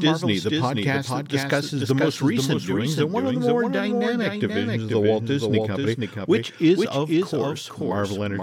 Marvelous Disney, the podcast that discusses the most recent doings in one of the more dynamic divisions of the Walt Disney Company, which is, of course,